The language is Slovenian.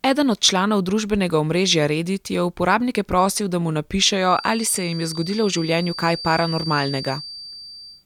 Eden od članov družbenega omrežja Redit je uporabnike prosil, da mu napišejo, ali se jim je zgodilo v življenju kaj paranormalnega.